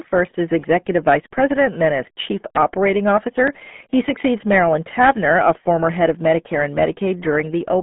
first as executive vice president and then as chief operating officer. He succeeds Marilyn Tavenner, a former head of Medicare and Medicaid during the